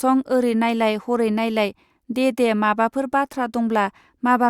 आरै नायलाय हरै नायलाय दे दे माबाफोर बाथ्रा दंब्ला माबार